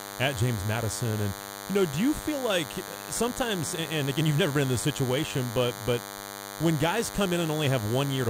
at James Madison. And, you know, do you feel like uh, sometimes, and again, you've never been in this situation, but, but when guys come in and only have one year to